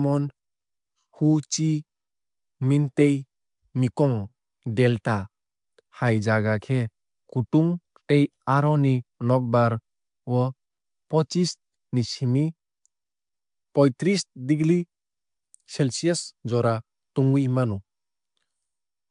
jemon ho chi minh tei mekong delta hai jaga khe kutung tei aro ni nokbar o pochish ni simi poitrish degree celcius jora tungwui mano.